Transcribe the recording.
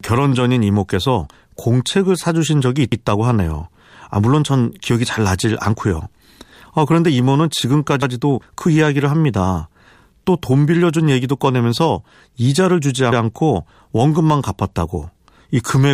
결혼 전인 이모께서 공책을 사주신 적이 있다고 하네요. 아, 물론 전 기억이 잘 나질 않고요. 아, 그런데 이모는 지금까지도 그 이야기를 합니다. 또 돈 빌려준 얘기도 꺼내면서 이자를 주지 않고 원금만 갚았다고 이